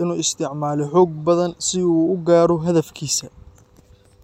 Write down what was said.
in uu isticmaalay xoog badan si uu u gaaro hadafkiisaas.